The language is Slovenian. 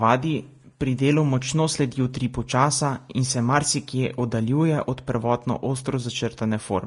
navadi, pri delu močno sledi utripu časa in se marsikje oddaljuje od prvotno ostro začrtane forme.